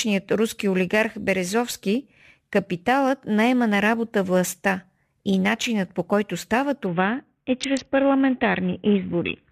руски олигарх Березовски, капиталът наема на работа властта и начинът по който става това е чрез парламентарни избори.